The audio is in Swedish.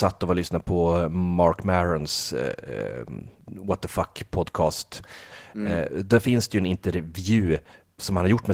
besatt av att lyssna på eh, Mark Marons eh, eh, What the fuck podcast. Mm. Eh, där finns det ju en intervju som han har gjort med